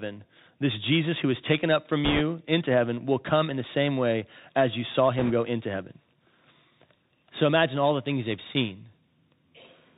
heaven? This Jesus who was taken up from you into heaven will come in the same way as you saw him go into heaven. So imagine all the things they've seen